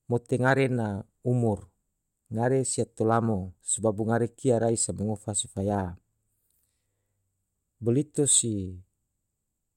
mote ngare na umur ngare siya tolamo sbab bunga rekia rai sema ngofa se faya bolito si